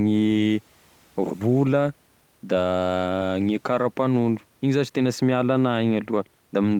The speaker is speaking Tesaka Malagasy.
gne vola da gne karampanondro, io zash tegna sy miala agnah igny aloha da